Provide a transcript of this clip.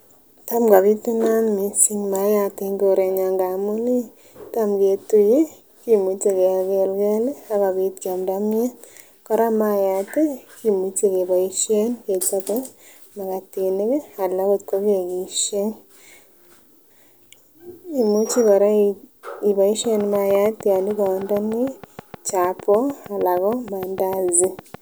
Taam kobitunat mising mayat en korenyon ng'amun taam ketue kimuche kekelkel ak kobit kiamnda mnyeet, kora mayat kimuche keboishen kechoben makatinik alaa oot ko kekishek, imuche kora iboishen mayat yoon ikondoni chapoo alaa koo mandasi,